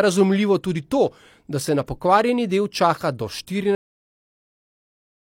nerazumljivo tudi to, da se na pokvarjeni del čaka do štirinajst